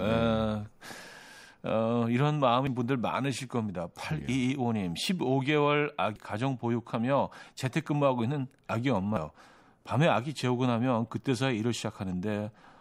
네, 네. 예. 네. 어, 이런 마음이신 분들 많으실 겁니다. 8225님, 15개월 아기 가정 보육하며 재택근무하고 있는 아기 엄마예요. 밤에 아기 재우고 나면 그때서야 일을 시작하는데